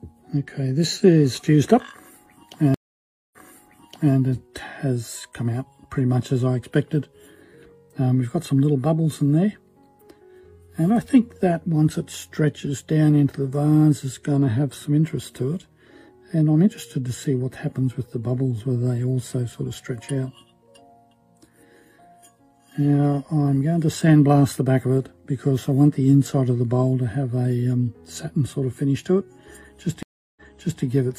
Okay, this is fused up and it has come out pretty much as I expected. Um, we've got some little bubbles in there. And I think that once it stretches down into the vase is going to have some interest to it. And I'm interested to see what happens with the bubbles, whether they also sort of stretch out. Now I'm going to sandblast the back of it because I want the inside of the bowl to have a um, satin sort of finish to it, just to give it